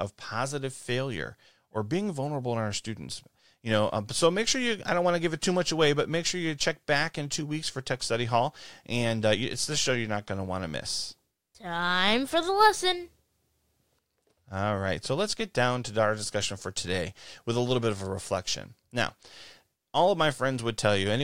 of positive failure or being vulnerable in our students. You know, um, so make sure you, I don't want to give it too much away, but make sure you check back in two weeks for Tech Study Hall. And uh, it's the show you're not going to want to miss. Time for the lesson. All right, so let's get down to our discussion for today with a little bit of a reflection. Now, all of my friends would tell you,